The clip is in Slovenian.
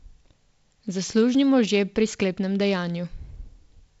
Zaslužni možje pri sklepnem dejanju.